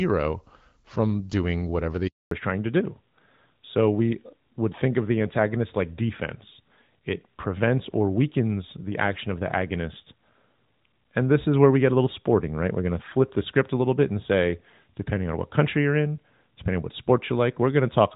hero from doing whatever the is trying to do. So we would think of the antagonist like defense. It prevents or weakens the action of the agonist. And this is where we get a little sporting, right? We're going to flip the script a little bit and say, depending on what country you're in, depending on what sport you like, we're going to talk